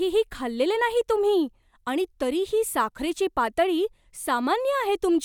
खाल्लेले नाही तुम्ही आणि तरीही साखरेची पातळी सामान्य आहे तुमची!